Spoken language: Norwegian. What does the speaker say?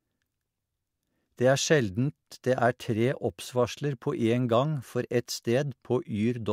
Det er sjeldent det er tre obs-varsler på én gang for ett sted på